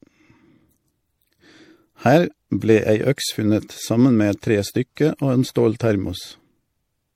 Her ble ei øks funnet, sammen med et trestykke og en ståltermos.